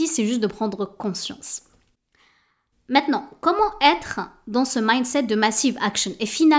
c'est juste de prendre conscience. Maintenant, comment être dans ce mindset de massive action et finalement